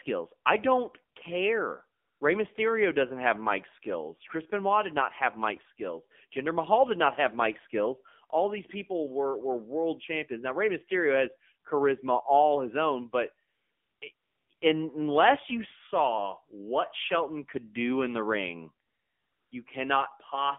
skills i don't care Rey Mysterio doesn't have mic skills. Chris Benoit did not have mic skills. Jinder Mahal did not have mic skills. All these people were were world champions. Now Rey Mysterio has charisma all his own, but unless you saw what Shelton could do in the ring, you cannot possibly